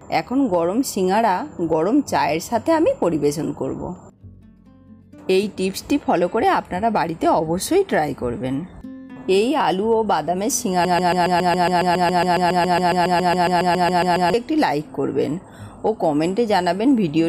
এখন গরম সিঙাড়া গরম চায়ের সাথে আমি পরিবেশন করবো এই টিপসটি ফলো করে আপনারা বাড়িতে অবশ্যই ট্রাই করবেন এই আলু ও বাদামের সিঙাড়ার একটি লাইক করবেন ও কমেন্টে জানাবেন ভিডিওটি